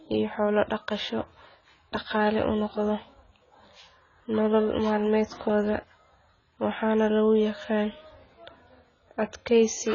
iyo xoolo dhaqasho dhaqaale u noqda nolol maalmeedkooda waxaana lagu yaqaan adkaysi